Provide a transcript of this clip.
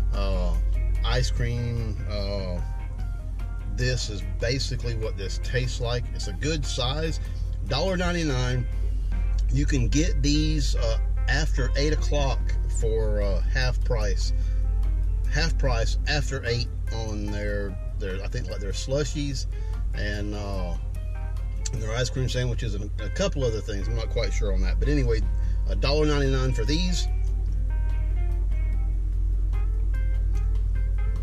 uh, ice cream, uh, this is basically what this tastes like. It's a good size, $1.99. You can get these uh, after 8 o'clock for uh, half price. Half price after 8 on their, their I think like their slushies and uh, and their ice cream sandwiches and a couple other things. I'm not quite sure on that. But anyway, $1.99 for these.